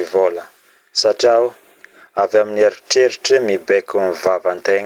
fivolagna satria avy aminy eritreritra mibaiko vavantegna